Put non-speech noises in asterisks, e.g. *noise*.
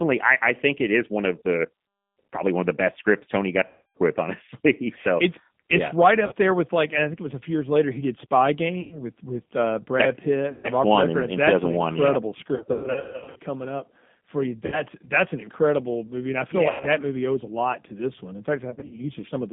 I, I think it is one of the probably one of the best scripts Tony got with, *laughs* honestly. so it's it's yeah. right up there with like, and I think it was a few years later he did Spy Game with with uh, Brad that's Pitt. next Robert one Redford, in, in that's 2001, an incredible yeah. script. I know that that'll be coming up for you. That's that's an incredible movie, and I feel yeah. that movie owes a lot to this one. In fact, I think it uses some of the